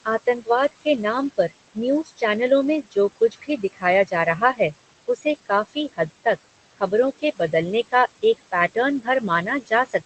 आतंकवाद के नाम पर, न्यूज़ चैनलों में, जो कुछ भी दिखाया जा रहा है, उसे काफ़ी हद तक, खबरों के बदलने का एक पैटर्न भर माना जा सकता